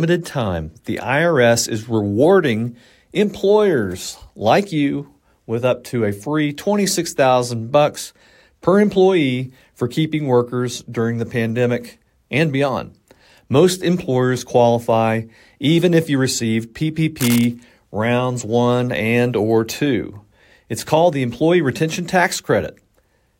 limited time, the IRS is rewarding employers like you with up to a free 26,000 bucks per employee for keeping workers during the pandemic and beyond. Most employers qualify even if you received PPP rounds 1 and or 2. It's called the Employee Retention Tax Credit,